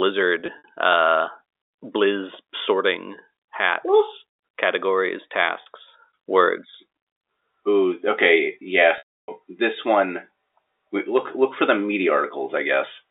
Blizzard uh Blizz sorting hats, Ooh. categories, tasks, words. Ooh, okay, yeah. So this one, we, look look for the media articles, I guess.